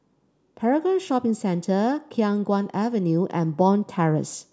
Paragon Shopping Centre Khiang Guan Avenue and Bond Terrace